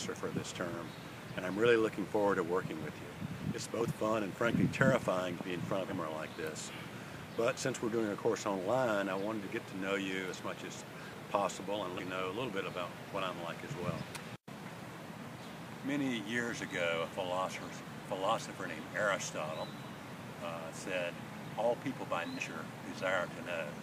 for this term, and I'm really looking forward to working with you. It's both fun and frankly terrifying to be in front of camera like this. But since we're doing a course online, I wanted to get to know you as much as possible and you know a little bit about what I'm like as well. Many years ago, a philosopher, philosopher named Aristotle uh, said, all people by nature desire to know